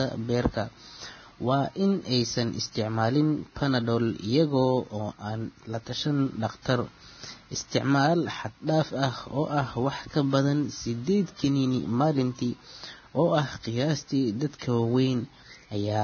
beerka waa in aysan isticmaalin Panadol iyaga oo aan la tashan dhakhtar. Isticmaal xad-dhaaf ah oo ah wax ka badan siddeed kiniin maalintii oo ah qiyaasta dadka waaweyn ayaa